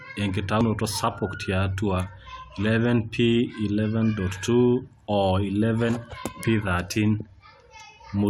enkitaunoto sapuk tiatuq 11p11.2 oo 11p13